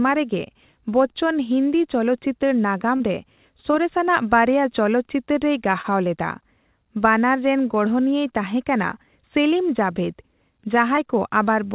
ᱜᱮ ᱵᱚᱪᱪᱚᱱ ᱦᱤᱱᱫᱤ ᱪᱚᱞᱚᱛᱪᱤᱛᱟᱹᱨ ᱱᱟᱜᱟᱢ ᱨᱮ ᱥᱚᱨᱮᱥᱟᱱᱟᱜ ᱵᱟᱨᱭᱟ ᱪᱚᱞᱚᱛᱪᱤᱛᱟᱹᱨ ᱨᱮᱭ ᱜᱟᱦᱟᱣ ᱞᱮᱫᱟ, ᱵᱟᱱᱟᱨ ᱨᱮᱱ ᱜᱚᱲᱦᱚᱱᱤᱭᱟᱹᱭ ᱛᱟᱦᱮᱸ ᱠᱟᱱᱟ ᱥᱮᱞᱤᱢᱼᱡᱟᱵᱷᱮᱫ, ᱡᱟᱦᱟᱸᱭ ᱠᱚ ᱟᱵᱟᱨ